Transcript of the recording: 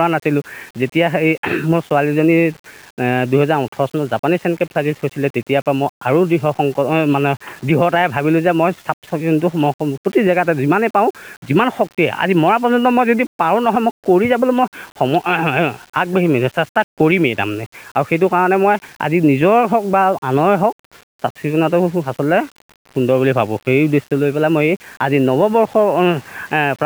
নাছিলোঁ যেতিয়া সেই মোৰ ছোৱালীজনী দুহেজাৰ ওঠৰ চনত জাপানী চেন জাপানীজ এনকেফ্লাইটিছ হৈছিলে তেতিয়াৰ পৰা মই আৰু দৃঢ় সংক মানে দৃঢ়তাই ভাবিলোঁ যে মই চাফ চিকুণটো প্ৰতি জেগাতে যিমানেই পাওঁ যিমান শক্তি আজি মৰা পৰ্যন্ত মই যদি পাৰোঁ নহয় মই কৰি যাবলৈ মই সম আগবাঢ়িমেই চেষ্টা কৰিমেই তাৰমানে আৰু সেইটো কাৰণে মই আজি নিজৰ হওক বা আনৰে হওক চাফ চিকুণতাটো আচলতে সুন্দৰ বুলি ভাবোঁ সেই উদ্দেশ্য লৈ পেলাই মই আজি নৱবৰ্ষৰ